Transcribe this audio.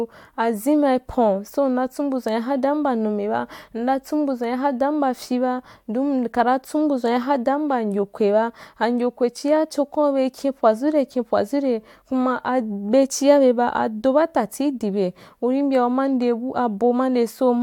azin ma ipan’u, so n natsun wanî buzun ihadam ba anumeba ndatsum buzun’a ihadam ba fyi ba, don m kara tsumbuzun’a ihadam ba ngyokweba, angyokwe chia chokwan’u beì kin pwazuire kin pwazuire kuma a- bechia beba ado batati idibe, iri mbya uma ndebu ti idbe, iri mbya uma udebu abo ma udeso uma